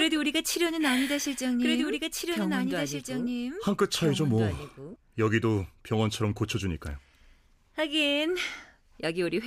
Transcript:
그래도 우리가 치료는 아니다, 실장님. 병원도 아니고. 한 끗 차이죠, 뭐. 여기도 병원처럼 고쳐주니까요. 하긴 여기 우리